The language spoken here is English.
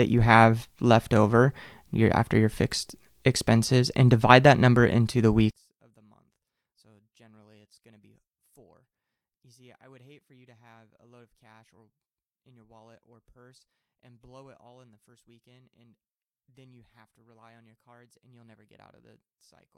that you have left over your, after your fixed expenses and divide that number into the weeks of the month. So generally, it's going to be four. You see, I would hate for you to have a load of cash or in your wallet or purse and blow it all in the first weekend and then you have to rely on your cards and you'll never get out of the cycle.